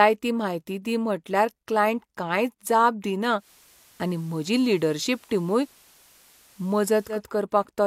जाय ती म्हायती दी म्हटल्यार क्लायंट कांयच जाप दिना आनी म्हजी लीडरशिप टीमूय मजत करपाक